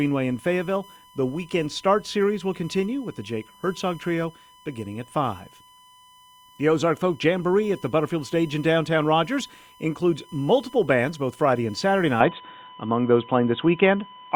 Greenway in Fayetteville. The Weekend Start series will continue with the Jake Herzog Trio beginning at 5. The Ozark Folk Jamboree at the Butterfield Stage in downtown Rogers includes multiple bands both Friday and Saturday nights. Among those playing this weekend,